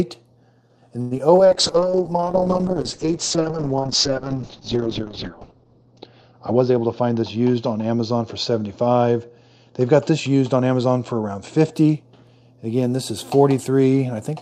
and the OXO model number is 8717000. I was able to find this used on Amazon for 75. They've got this used on Amazon for around 50. Again, this is 43, I think